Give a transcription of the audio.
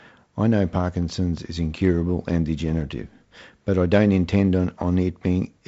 I know Parkinson's is incurable and degenerative, but I don't intend on, on it being